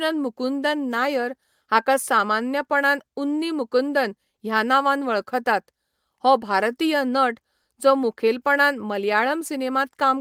मुकुंदन नायर, हाका सामान्यपणान उन्नी मुकुंदन ह्या नांवान वळखतात, हो भारतीय नट, जो मुखेलपणान मलयाळम सिनेमांत काम